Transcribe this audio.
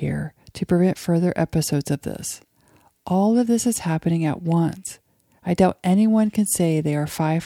here to prevent further episodes of this. All of this is happening at once. I doubt anyone can say they are five